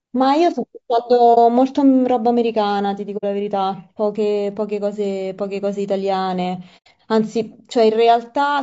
Ma io sto ascoltando molto m- roba americana, ti dico la verità, poche, poche cose, poche cose italiane. Anzi, cioè in realtà